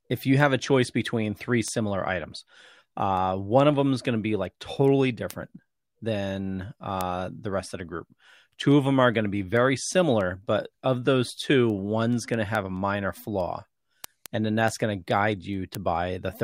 if you have a choice between three similar items, uh, one of them is going to be like totally different than uh, the rest of the group. Two of them are going to be very similar, but of those two, one's going to have a minor flaw and then that's going to guide you to buy the oh.